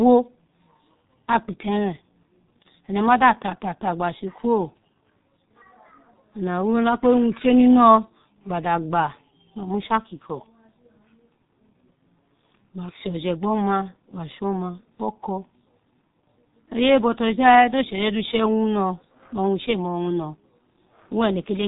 guo akpa ita eren ene ma da ta to gha se kuro ene we kpe ri eren me wino gha da gha me se ma ko gha da se eje gbe oma gbe se oma biri oko, eye bejo ghawe oritse tesi use wino oronron we mo wino lune ene kele